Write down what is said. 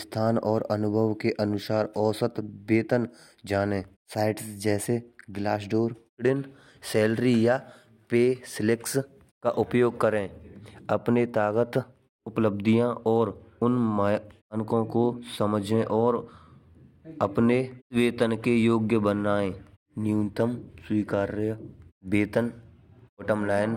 स्थान और अनुभव के अनुसार औसत वेतन जानें साइट्स जैसे ग्लासडोर, ड्रिल, सैलरी या पेसलिप्स का उपयोग करें। अपने तगड़े उपलब्धियां और उन मानकों को समझें और अपने वेतन के योग्य बनाएँ। न्यूनतम स्वीकार्य वेतन बॉटम लाइन